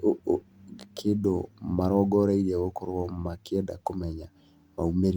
kĩndũ marongoreirie gũkorwo makĩenda kũmenya maumĩrĩra